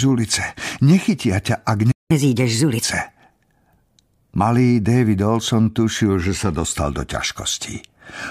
ulice. Nechytia ťa, ak nezídeš z ulice. Malý David Olson tušil, že sa dostal do ťažkostí.